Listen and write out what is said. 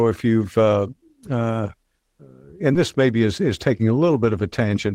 if you've uh, uh and this maybe is is taking a little bit of a tangent,